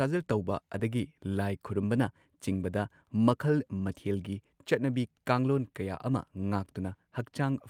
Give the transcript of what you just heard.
ꯁꯥꯖꯦꯜ ꯇꯧꯕ ꯑꯗꯒꯤ ꯂꯥꯏ ꯈꯨꯔꯨꯝꯕꯅ ꯆꯤꯡꯕꯗ ꯃꯈꯜ ꯃꯊꯦꯜꯒꯤ ꯆꯠꯅꯕꯤ ꯀꯥꯡꯂꯣꯟ ꯀꯌꯥ ꯑꯃ ꯉꯥꯛꯇꯨꯅ ꯍꯛꯆꯥꯡ